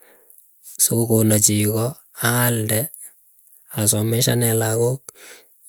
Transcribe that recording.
sikokono chegoo allde, asomeshane lagook